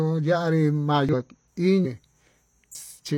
yanrí amyo iño